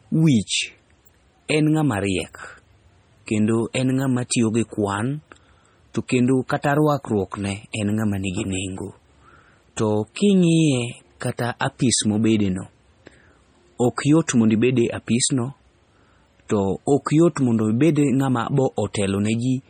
wich en ngama riek kendo en ng'ama tiyo gi kwan to kendo kata ruak ruokne ne ng'ama ni gi nengo ,to kingiye kata apis mobede no ,ok yot mondo ibed e apis no ,to ok yot e mondo ibed ng'ama otelo ne ji